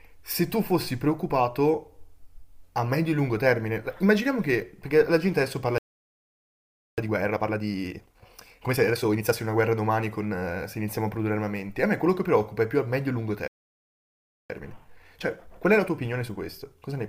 se tu fossi preoccupato a medio e lungo termine. Immaginiamo che, perché la gente adesso parla di guerra, parla di... come se adesso iniziasse una guerra domani con, eh, se iniziamo a produrre armamenti. A me quello che preoccupa è più a medio e lungo termine. Cioè, qual è la tua opinione su questo? Cosa ne